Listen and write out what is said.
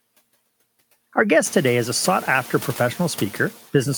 Our guest today is a sought after professional speaker, business